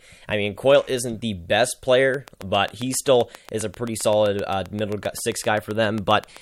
I mean, Coyle isn't the best player, but he still is a pretty solid uh, middle six guy for them. But